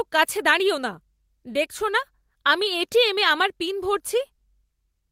কাছে দাঁড়িয়ো না! দেখছো না আমি এটিএম এ আমার পিন ভরছি?